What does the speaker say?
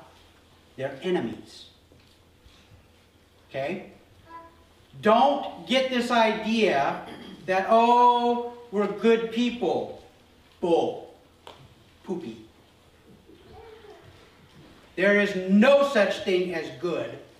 they're enemies. Okay? Don't get this idea that, oh, we're good people bull, poopy. There is no such thing as good